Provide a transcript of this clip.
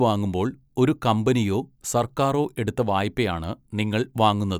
വാങ്ങുമ്പോൾ, ഒരു കമ്പനിയോ സർക്കാരോ എടുത്ത വായ്പയാണ് നിങ്ങൾ വാങ്ങുന്നത്.